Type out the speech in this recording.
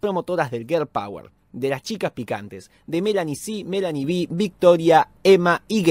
promotoras del Girl Power, de las chicas picantes, de Melanie C, Melanie B, Victoria, Emma y